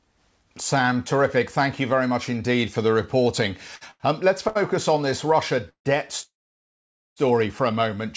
Sam, terrific. Thank you very much indeed for the reporting. Um, let's focus on this Russia debt story for a moment.